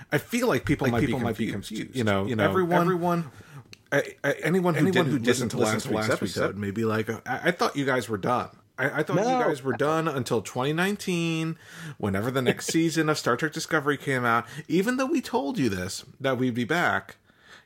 I feel like people might be confused. You know, everyone, I, anyone who didn't listen to last week's episode may be like, I, I thought you guys were done. I, I thought no. you guys were done until 2019, whenever the next season of Star Trek Discovery came out. Even though we told you this, that we'd be back,